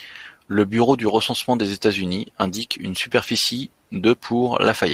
Le Bureau du recensement des États-Unis indique une superficie de pour Lafayette.